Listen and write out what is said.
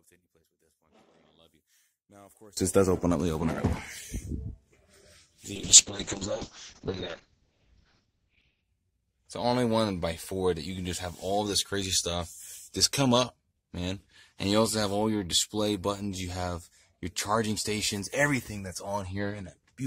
up to any place with this one. I love you. Now, of course, this does open up. the open it up. See, your display comes up. Look at that. It's the only one by four that you can just have all this crazy stuff just come up, man. And you also have all your display buttons. You have your charging stations, everything that's on here, and that